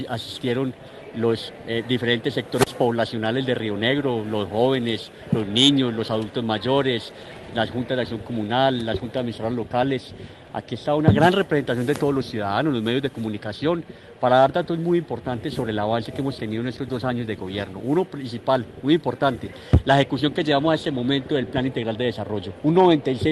asistieron los eh, diferentes sectores poblacionales de Río Negro, los jóvenes, los niños, los adultos mayores, las juntas de acción comunal, las juntas administradoras locales. Aquí está una gran representación de todos los ciudadanos, los medios de comunicación, para dar datos muy importantes sobre el avance que hemos tenido en estos dos años de gobierno. Uno principal, muy importante, la ejecución que llevamos a este momento del Plan Integral de Desarrollo. Un 96